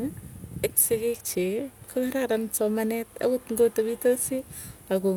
ek sigiikchiki ko kararan somanet akot ngotepitosii,